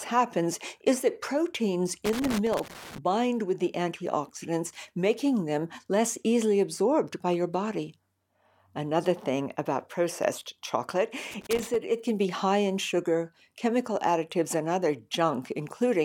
happens is that proteins in the milk bind with the antioxidants, making them less easily absorbed by your body. Another thing about processed chocolate is that it can be high in sugar, chemical additives, and other junk, including,